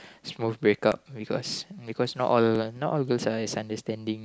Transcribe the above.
smooth break up because because not all not all girls are as understanding